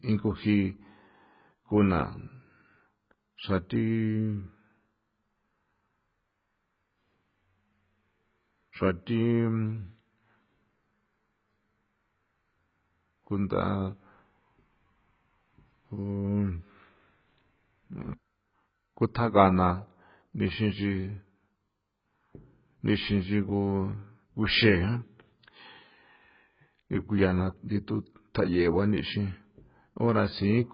injgu ji ku na xati xati kunda ku tjagana nixi inchi nixi nchi ku kuxe y kuyiana nditu tjayiegua ndayagua nixi ora siin